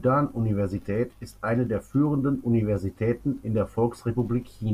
Fudan-Universität ist eine der führenden Universitäten in der Volksrepublik China.